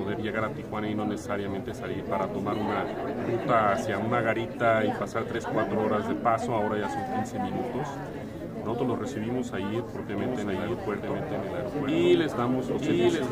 poder llegar a Tijuana y no necesariamente salir para tomar una ruta hacia una garita y pasar 3-4 horas de paso, ahora ya son 15 minutos. Nosotros los recibimos ahí propiamente en el aeropuerto y les damos los servicios